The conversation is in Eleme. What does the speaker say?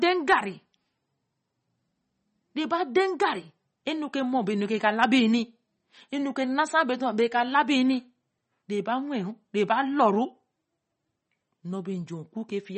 de ngarī. re ba de ngarī enu ke mo. be nure ko labi yeni e-nu ke nasa benu re ka labi yenī re ba wen ru re ba lorru. nn̄o bi j̄u okur ke fiya